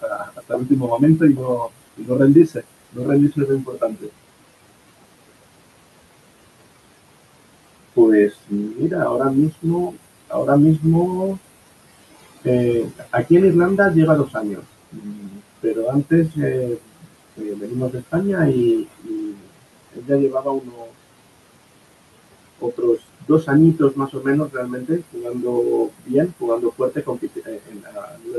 hasta, hasta el último momento y no, y no rendirse. No rendirse es lo importante. Pues mira, ahora mismo, ahora mismo, eh, aquí en Irlanda lleva dos años, mm, pero antes eh, eh, venimos de España y, y él ya llevaba unos otros dos añitos más o menos realmente jugando bien, jugando fuerte compiti- eh, en- a, a nivel de,